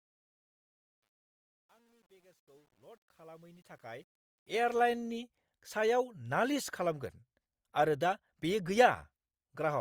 आं बिरग्रा दिङायाव आंनि बेगेजखौ ल'ड खालामैनि थाखाय एयारलाइननि सायाव नालिस खालामगोन आरो दा बेयो गैया। (ग्राहक)